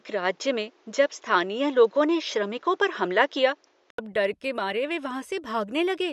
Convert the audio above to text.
राज्य में जब स्थानीय लोगों ने श्रमिकों पर हमला किया तब डर के मारे वे वहाँ से भागने लगे।